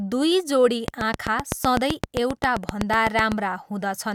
दुई जोडी आँखा सधैँ एउटाभन्दा राम्रा हुँदछन्।